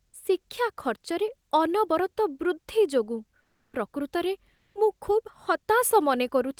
ଶିକ୍ଷା ଖର୍ଚ୍ଚରେ ଅନବରତ ବୃଦ୍ଧି ଯୋଗୁଁ ପ୍ରକୃତରେ ମୁଁ ଖୁବ୍ ହତାଶ ମନେକରୁଛି।